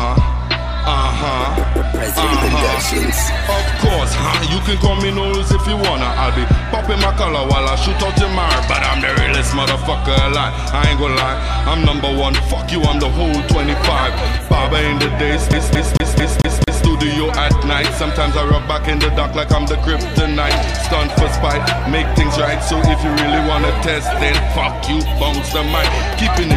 uh-huh. uh-huh. uh-huh. Of course, huh? You can call me nose if you wanna. I'll be popping my collar while I shoot out your mind motherfucker alive. I ain't gonna lie, I'm number one. Fuck you, I'm the whole 25. Baba in the day, studio at night. Sometimes I rub back in the dark like I'm the kryptonite. Stunt for spite, make things right. So if you really wanna test then fuck you, bounce the mic. Keeping it